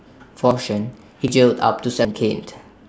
for extortion he jailed up to Seven and caned